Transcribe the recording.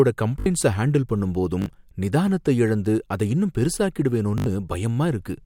கம்பளைண்ட்ஸ handle பண்ணும்போதும் நிதானத்தை எழந்து அத இன்னும் பெருசாக்கிடுவேனோனு பயமா இருக்கு.